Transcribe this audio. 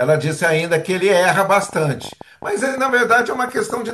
Ela disse ainda que ele erra bastante. Mas aí, na verdade, é uma questão de